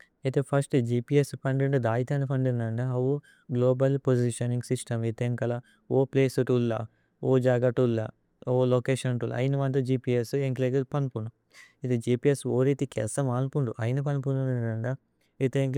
ഏത first GPS പന്ദേന്ദ ദൈഥന പന്ദേന്ദ അന്ദ അവു। ഗ്ലോബല് പോസിതിഓനിന്ഗ് സ്യ്സ്തേമ് ഏത ഏന്കല വോ പ്ലചേ തോ। അല്ല വോ ജഗ തോ അല്ല വോ ലോചതിഓന് തോ അല്ല ഐന വന്ത്। ഗ്പ്സ് ഏന്കേലേഗേ പന്പുന്ദു ഏത ഗ്പ്സ് ഓരിതി കേല്സ മല്പുന്ദു। ഐന പന്പുന്ദു അന്ദ അന്ദ ഏത ഏന്കേലേ